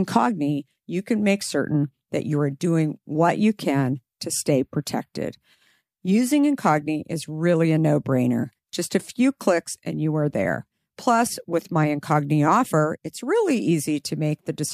Incogni, you can make certain that you are doing what you can to stay protected. Using Incogni is really a no brainer. Just a few clicks and you are there. Plus, with my Incogni offer, it's really easy to make the